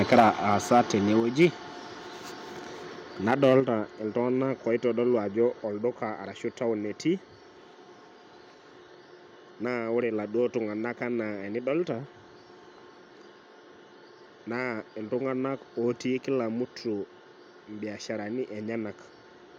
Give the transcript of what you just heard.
nakira aasa tene wueji, nadolita iltunganak oitodolu ajo olduka arashu town etii. Naa wore iladuo tunganak enaa enidolita, naa iltunganak ootii kila mtu imbiasharani enyanak.